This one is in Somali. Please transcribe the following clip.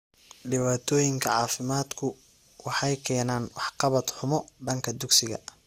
Dhibaatooyinka caafimaadku waxay keenaan waxqabad xumo danka dugsiga.